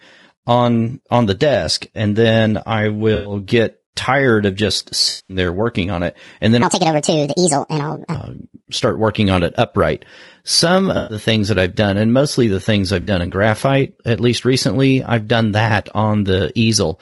on on the desk, and then I will get tired of just sitting there working on it. And then I'll take it over to the easel and I'll uh, start working on it upright. Some of things that I've done, and mostly the things I've done in graphite, at least recently, I've done that on the easel.